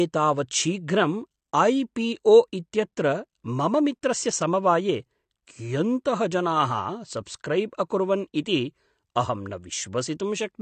एतावत् शीघ्रं ऐ.पी.ओ. इत्यत्र मम मित्रस्य समवाये कियन्तः जनाः सब्स्क्रैब् अकुर्वन् इति अहं न विश्वसितुं